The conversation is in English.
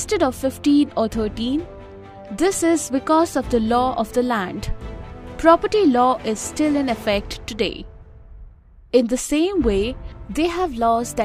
instead of 15 or 13? This is because of the law of the land. Property law is still in effect today. In the same way, they have laws